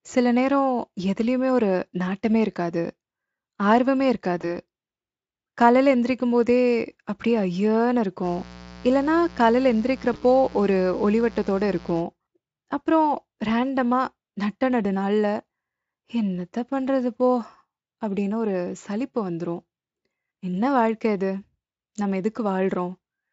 சில நேரம் எதுலேயுமே ஒரு நாட்டமே இருக்காது. ஆர்வமே இருக்காது. எந்திரிக்கும் போதே அப்படியே ஐயன்னு இருக்கும். இல்லைனா காலையில எந்திரிக்கிறப்போ ஒரு ஒளிவட்டத்தோட இருக்கும். அப்புறம் ரேண்டமா நட்ட நடு நாள்ல, "என்னத்த பண்றது போ" அப்படின்னு ஒரு சலிப்பு வந்துரும். "என்ன வாழ்க்கை இது? நம்ம எதுக்கு வாழ்றோம்?